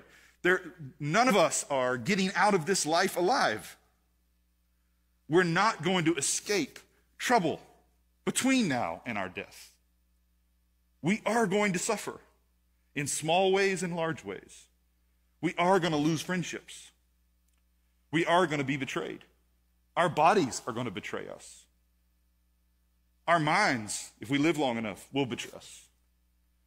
There, none of us are getting out of this life alive. We're not going to escape trouble between now and our death. We are going to suffer in small ways and large ways. We are going to lose friendships. We are going to be betrayed. Our bodies are going to betray us. Our minds, if we live long enough, will betray us.